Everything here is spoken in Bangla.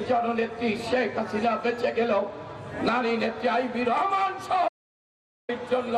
জননেত্রী শেখ হাসিনা বেঁচে গেল নারী নেত্রী আইবি রহমান সহ বাইশ জন